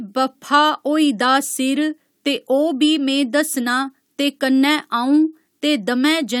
बफ्फा होई दा सिर ते ओह् बी में दस्सना ते कन्नै अ'ऊं ते दमैं